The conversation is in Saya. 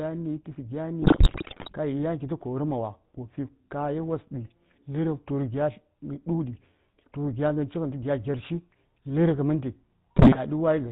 ni təfi gya ni kai yan kitə koruma wa wo fi kaya wos ɗi lər tu:r gya du: ɗi tu:r gya ghən cighən tə gya gyershi lə:rghə mənɗi uhn ya ɗu wai